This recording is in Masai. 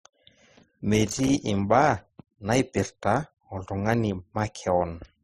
Metii imbaa naipirta oltung'ani makeon.